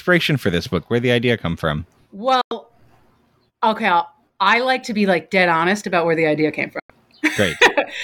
inspiration for this book? Where the idea come from? Well, okay, I'll, I like to be like dead honest about where the idea came from. Great.